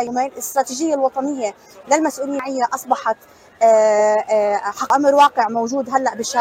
المنظومه الاستراتيجيه الوطنيه للمسؤوليه الاجتماعيه اصبحت آه، آه، حقيقه وامر واقع موجود هلا بالشارع